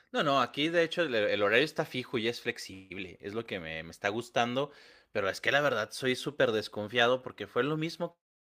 No, no, aquí de hecho el, el horario está fijo y es flexible, es lo que me, me está gustando, pero es que la verdad soy súper desconfiado porque fue lo mismo